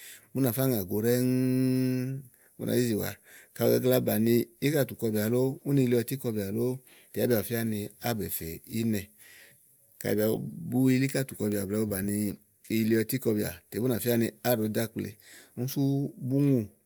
bú nà fá ŋàgo ɖɛ̀ɛ ŋù bú nàá zi zìzì wà. Ka ù gagla bàni íkàtù kɔbìà lóó úni yili ɔtì kɔbìà lóó lè yá bìà bù fía ni áwá bèe fè ínɛ kayi bìà bu yili íkàtù kɔbìà blɛ̀ɛ bu gagla bàni yili ɔtì kɔbìà tè yá bù fía ni áwa ɖòó do ákple, úni sú bùŋù